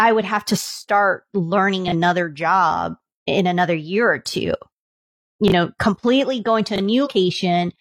I would have to start learning another job in another year or two. You know, completely going to a new location,